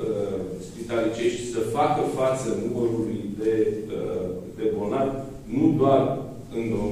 spitalicești să facă față numărului de, uh, de bolnavi, nu doar când